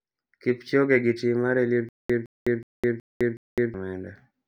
Kipchoge gi tim mar Eliud omenda.